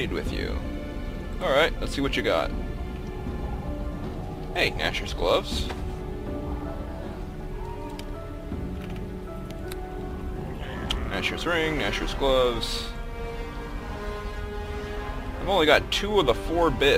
with you. Alright, let's see what you got. Hey, Nasher's gloves. Nasher's ring, Nasher's gloves. I've only got two of the four